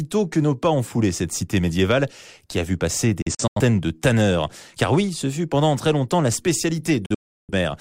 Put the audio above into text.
sitôt que nos pas ont foulé cette cité médiévale qui a vu passer des centaines de tanneurs. Car oui, ce fut pendant très longtemps la spécialité de Ponto de Mer.